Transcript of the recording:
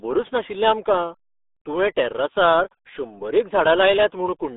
खबरूच नाशिल्लें आमकां, तुवें टॅर्रासार शंबरेक झाडां लायल्यांत म्हूण